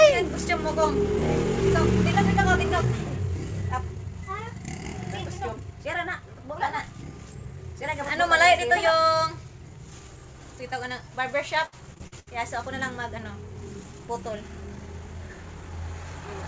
Hey! Gusto yung Mokong. So, dito dito ko, dito. Up. Gusto Sira na, bula na. Sira ka Ano, malayo dito yung, dito ko ano, na, barbershop. Kaya so ako na lang mag, ano, putol.